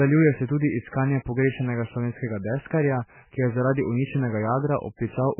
Nadaljuje se tudi iskanje pogrešanega slovenskega deskarja, ki je zaradi uničenega jadra obtičal